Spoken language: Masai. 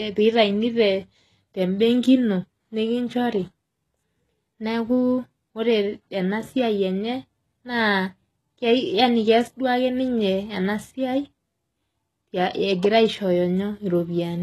tembenki ino nikichori neaku ore enasia enyebna keas duake ninye enasiai egirai aishooyo